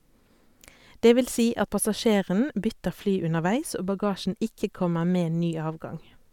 Det vil si at passasjeren bytter fly underveis og bagasjen ikke kommer med ny avgang.